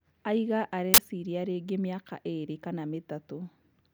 Aiga areciria rĩngĩ miaka ĩrĩ kana mĩtatũ.